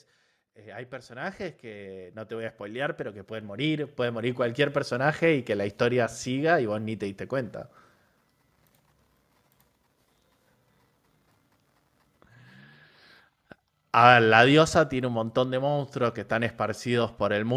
eh, hay personajes que no te voy a spoilear, pero que pueden morir. Puede morir cualquier personaje y que la historia siga y vos ni te diste cuenta. A ver, la diosa tiene un montón de monstruos que están esparcidos por el